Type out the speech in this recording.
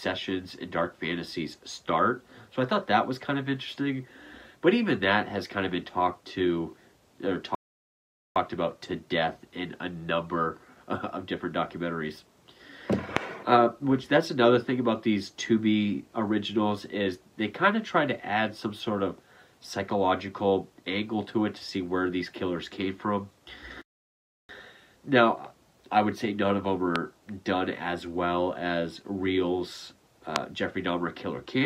obsessions and dark fantasies start so I thought that was kind of interesting. But even that has kind of been talked to or talked about to death in a number of different documentaries. Uh, which that's another thing about these Tubi originals is they kind of try to add some sort of psychological angle to it to see where these killers came from. Now, I would say none of them are done as well as reels uh, Jeffrey Dahmer Killer